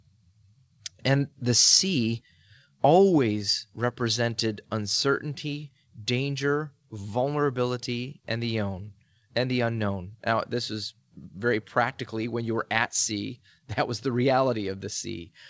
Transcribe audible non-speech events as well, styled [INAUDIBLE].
And the sea always represented uncertainty, danger, vulnerability, and the own and the unknown. Now, this is very practically when you were at sea. [LAUGHS] That was the reality of the sea.